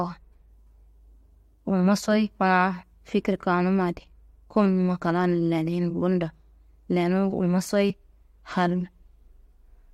wumma soyi kuna fikir kanuma di komnumma klan lenin bundo lenuwu wumma soyi hal